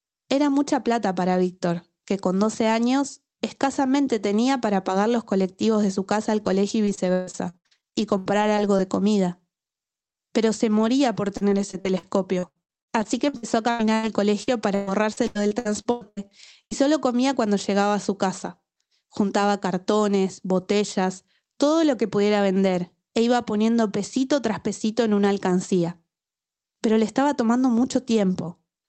Era mucha plata para Víctor, que con 12 años escasamente tenía para pagar los colectivos de su casa al colegio y viceversa, y comprar algo de comida. Pero se moría por tener ese telescopio, así que empezó a caminar al colegio para ahorrárselo del transporte y solo comía cuando llegaba a su casa. Juntaba cartones, botellas, todo lo que pudiera vender, e iba poniendo pesito tras pesito en una alcancía. Pero le estaba tomando mucho tiempo,